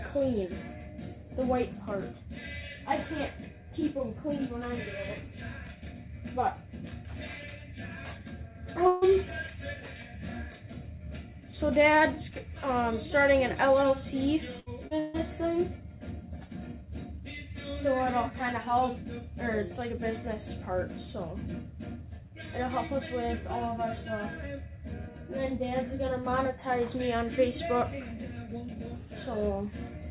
clean, the white part. I can't keep them clean when I do it. But, um, so dad's um, starting an LLC business thing. So it'll kind of help, or it's like a business part, so it'll help us with all of our stuff. And then Dad's gonna monetize me on Facebook, so